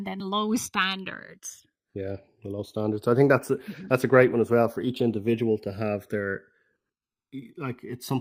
then low standards. Yeah, the low standards. I think that's a, mm-hmm. that's a great one as well for each individual to have their like it's something